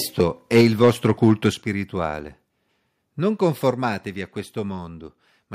Questo è il vostro culto spirituale. Non conformatevi a questo mondo, ma